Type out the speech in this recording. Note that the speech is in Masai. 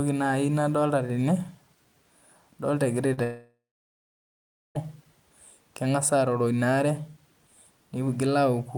toki nadolita tene adolita egira aiteseka adolita agira auko